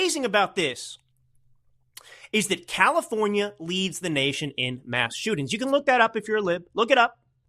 about this is that California leads the nation in mass shootings. You can look that up if you're a lib. Look it up.